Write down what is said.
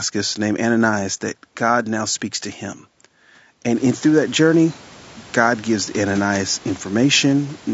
Damascus named Ananias that God now speaks to him. And in, through that journey, God gives Ananias information,